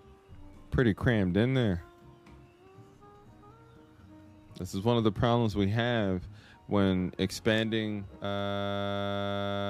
Pretty crammed in there. This is one of the problems we have when expanding